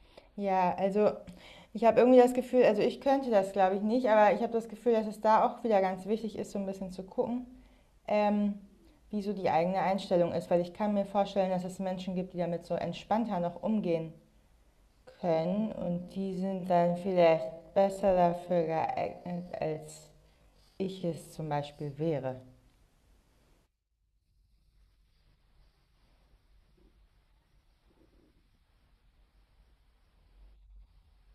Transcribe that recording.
Ja, also ich habe irgendwie das Gefühl, also ich könnte das glaube ich nicht, aber ich habe das Gefühl, dass es da auch wieder ganz wichtig ist, so ein bisschen zu gucken, Ähm, wie so die eigene Einstellung ist, weil ich kann mir vorstellen, dass es Menschen gibt, die damit so entspannter noch umgehen können und die sind dann vielleicht besser dafür geeignet, als ich es zum Beispiel wäre.